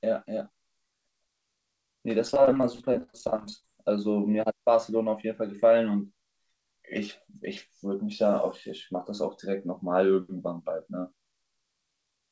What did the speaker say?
ja, ja. Nee, das war immer super interessant. Also mir hat Barcelona auf jeden Fall gefallen und ich, ich würde mich da auch, ich mache das auch direkt nochmal irgendwann bald, ne?